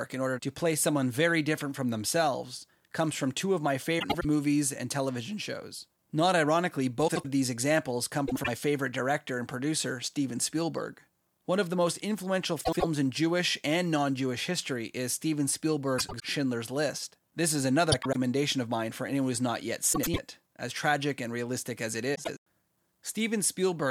in order to play someone very different from themselves comes from two of my favorite movies and television shows. Not ironically, both of these examples come from my favorite director and producer, Steven Spielberg. One of the most influential films in Jewish and non Jewish history is Steven Spielberg's Schindler's List. This is another recommendation of mine for anyone who's not yet seen it, as tragic and realistic as it is. Steven Spielberg